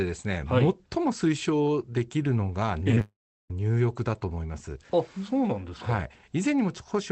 ですね、はい、最も推奨できるのが寝入浴だと思います。あ、そうなんですか。はい。以前にも少し